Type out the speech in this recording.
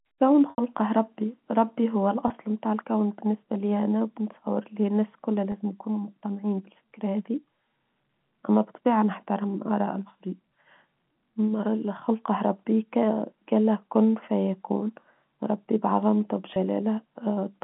الكون خلقه ربي، ربي هو الأصل متاع الكون بالنسبة لي أنا وبنتصور لي الناس كلها لازم يكونوا مقتعين بالفكرة هذه أنا بطبيعة أحترم آراء الآخرين الخلقه ربي كالقن فيكون ربي بعظمته بجلاله